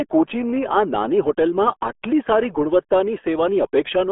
કોચીનની આ નાની હોટલમાં આટલી સારી ગુણવત્તાની સેવાની અપેક્ષા